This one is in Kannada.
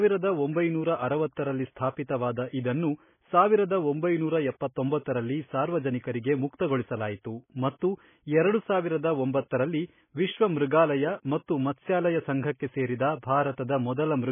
ಸಾವಿರದ ಒಂಬೈನೂರ ಅರವತ್ತರಲ್ಲಿ ಸ್ಥಾಪಿತವಾದ ಇದನ್ನು ಸಾವಿರದ ಒಂಬೈನೂರ ಎಪತ್ತೊಂಬತ್ತರಲ್ಲಿ ಸಾರ್ವಜನಿಕರಿಗೆ ಮುಕ್ತಗೊಳಿಸಲಾಯಿತು ಮತ್ತು ಎರಡು ಸಾವಿರದ ಒಂಬತ್ತರಲ್ಲಿ ವಿಶ್ವ ಮೃಗಾಲಯ ಮತ್ತು ಮತ್ಸ್ಯಾಲಯ ಸಂಘಕ್ಕೆ ಸೇರಿದ ಭಾರತದ ಮೊದಲ